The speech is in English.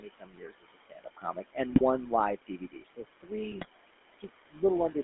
some years as a stand up comic and one live DVD. So, three, just little under